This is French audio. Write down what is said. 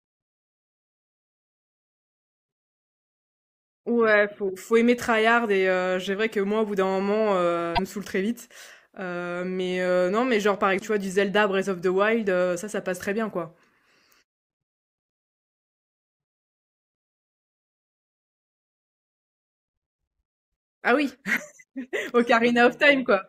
ouais, faut faut aimer tryhard et heu, c'est vrai que moi, au bout d'un moment, heu, me saoule très vite. Heu, mais, heu, non, mais genre, par tu vois, du Zelda Breath of the Wild, heu, ça, ça passe très bien, quoi. Ah oui, Ocarina of Time, quoi.